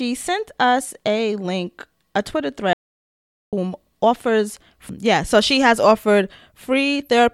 sent us a link, a Twitter thread whom offers yeah, so she has offered free therapy